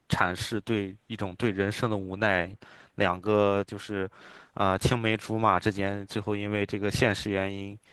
阐释对一种对人生的无奈，两个就是啊、青梅竹马之间最后因为这个现实原因